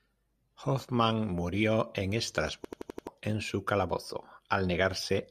Hoffman murió en Estrasburgo en su calabozo, al negarse